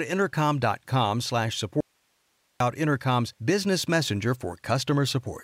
to intercom.com/support about Intercom's business messenger for customer support.